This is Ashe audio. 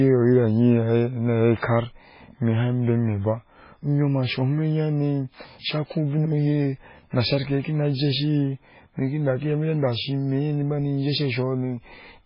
a nyii ni ahɛɛi ekaar ime haai bemime ba unyom ashohum eyehane asha kuh ubiŋ oye nashar keye shana jeshi me ki heti anda ishi ime ni bani ejesha ishohono,